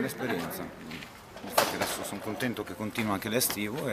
esperienza. Infatti adesso sono contento che continua anche l'estivo e